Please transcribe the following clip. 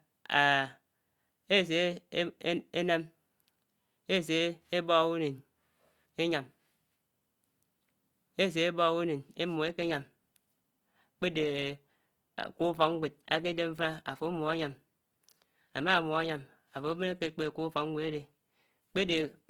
èsè èñám, èsè èbòg unén èyám, ésè ébòg unèn émum èkè yàm, ákpèdé ufók nwéd ákádé mfáná, áfò ámum àyàm, àmà mum àyàm àfò bén ákèkpè ákuk ufòk nwéd ádè, ákpèdè